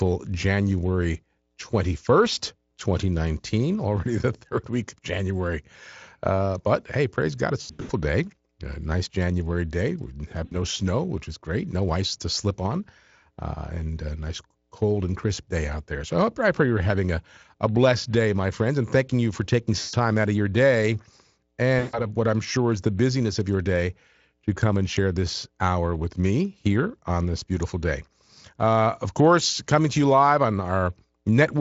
January 21st, 2019, already the third week of January. Uh, but hey, praise God, it's a beautiful day. A nice January day. We have no snow, which is great, no ice to slip on, uh, and a nice cold and crisp day out there. So I pray you're having a, a blessed day, my friends, and thanking you for taking some time out of your day and of what I'm sure is the busyness of your day to come and share this hour with me here on this beautiful day. Uh, of course, coming to you live on our network